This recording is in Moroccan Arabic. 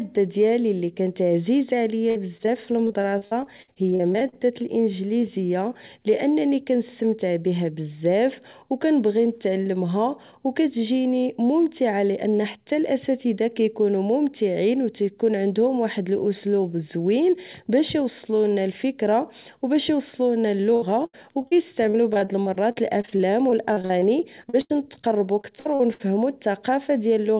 ديالي لي كانت عزيزة عليا بزاف فالمدرسة هي مادة الإنجليزية لأنني كنستمتع بها بزاف أو كنبغي نتعلمها أو كتجيني ممتعة لأن حتى الأساتدة كيكونو ممتعين أو تيكون عندهم واحد الأسلوب زوين باش يوصلو لنا الفكرة أو باش يوصلو لنا اللغة أو كيستعملو بعض المرات الأفلام أو الأغاني باش نتقربو كتر أو نفهمو التقافة ديال اللغة